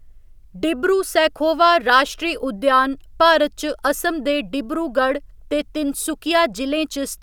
डिब्रू सैखोवा राश्ट्री उद्यान भारत च असम दे डिब्रूगढ़ ते तिनसुकिया जि'लें च